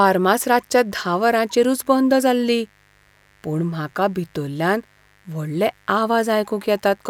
फार्मास रातच्या धा वरांचेरूच बंद जाल्ली, पूण म्हाका भितरल्यान व्हडले आवाज आयकूंक येतात